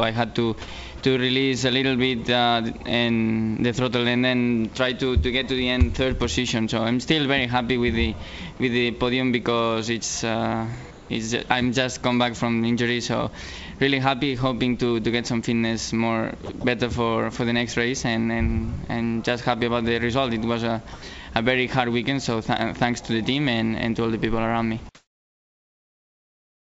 I had to to release a little bit uh, and the throttle and then try to, to get to the end third position. So I'm still very happy with the with the podium because it's. Uh, it's, I'm just come back from injury, so really happy, hoping to, to get some fitness more better for, for the next race, and, and and just happy about the result. It was a a very hard weekend. So th thanks to the team and, and to all the people around me.